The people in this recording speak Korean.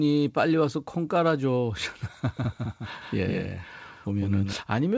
오니 빨리 와서 콩 깔아줘. 예. 오면은 아니면